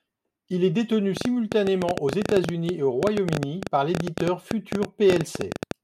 Il est détenu simultanément aux États-Unis et au Royaume-Uni par l'éditeur Future plc.